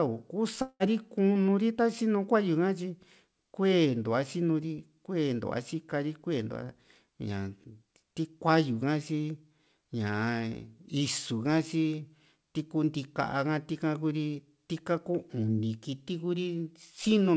in kuusa ri kunu ri ta sinu kuayu ha tyi kuen tua sinu ri kuen ntua sika ri kuen tua ña ti kuayu ka si ñaa isu ka si tiku nti´ka ha ti´ha kuu ri tika kuu uni kiti kuu ri sii´nu